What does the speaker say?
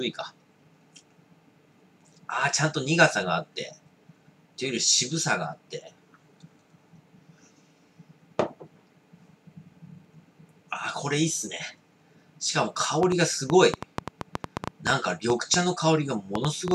いか。ああ、ちゃんと苦さがあって、というより渋さがあって、ああ、これいいっすね。しかも香りがすごい。なんか緑茶の香りがものすご